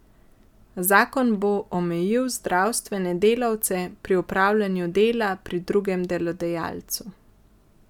Zakon bo omejil zdravstvene delavce pri opravljanju dela pri drugem delodajalcu.